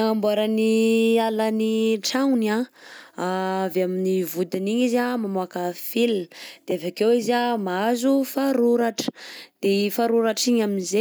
anamboaragny ny hala ny tragnogny anh avy amin'ny vodiny igny izy anh mamoaka fil de avy akeôizy anh mahazo faroratra diz igny faroratra igny amin'izay